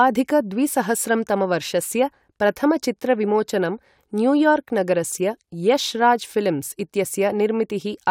नवाधिक द्विसहस्रं तमवर्षस्य प्रथमचित्रविमोचनं न्यूयार्क् नगरस्य यश राज ऴिल्म्स् इत्यस्य निर्मितिः